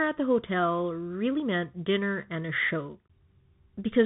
at the hotel really meant dinner and a show. Because